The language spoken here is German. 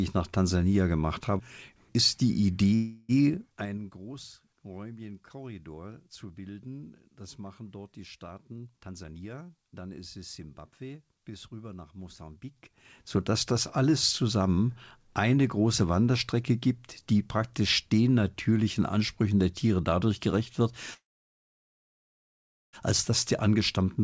ich nach Tansania gemacht habe, ist die Idee, einen großräumigen Korridor zu bilden. Das machen dort die Staaten Tansania, dann ist es Simbabwe bis rüber nach Mosambik, sodass das alles zusammen eine große Wanderstrecke gibt, die praktisch den natürlichen Ansprüchen der Tiere dadurch gerecht wird, als dass die angestammten